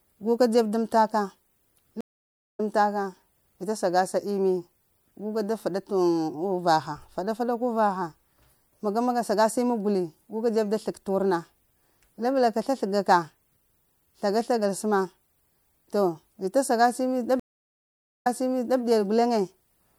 gu ka dzeb daŋ m'taka daŋ mtaka vita saga sa imi guka da faɗa m uraha vita faɗa-faɗa ka uvaha, maga maga sagaa ima guli, guka dzeb da sləg t'wurna. Labla ka slasləga ka, slaga slagal səma to vita sagasa ini ɗab-ɗiyaɗ guleŋ